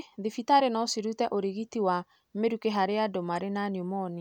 thibitarĩ nocirute ũrigiti wa mĩruke harĩ andũ marĩ na pneumonia.